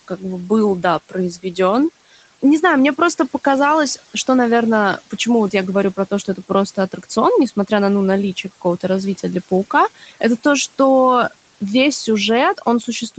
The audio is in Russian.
как бы был, да, произведен. Не знаю, мне просто показалось, что, наверное, почему вот я говорю про то, что это просто аттракцион, несмотря на ну, наличие какого-то развития для паука, это то, что весь сюжет, он существует